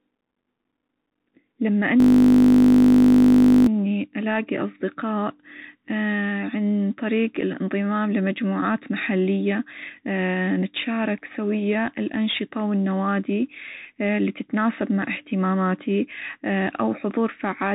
لما إني ألاقي أصدقاء عن طريق الإنظمام لمجموعات محلية، نتشارك سويا الأنشطة، والنوادي اللي تتناسب مع إهتماماتي، أو حظور فعاليات